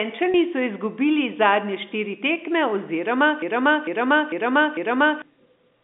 Velenjčani so izgubili zadnje štiri tekme oziroma